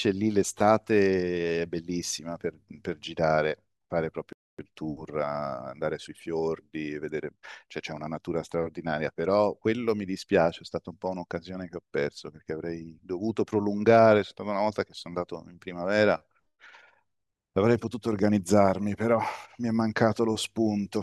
lì l'estate è bellissima per, per girare, fare proprio il tour, a- andare sui fiordi, vedere, cioè c'è una natura straordinaria, però quello mi dispiace, è stata un po' un'occasione che ho perso perché avrei dovuto prolungare, è stata una volta che sono andato in primavera, avrei potuto organizzarmi, però mi è mancato lo spunto.